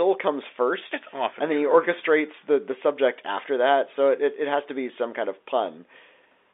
comes first, it's often and then he orchestrates the, the subject after that. So it, it, it has to be some kind of pun.